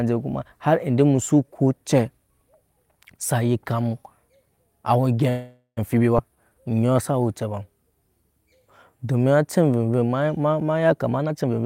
anje kuma har ende musu ko ocɛ sa yika mu a we ogyɛp amfibi ba oŋɔɔ sa we oce ba domin acɛ amvavei ema ya kama anace amvervei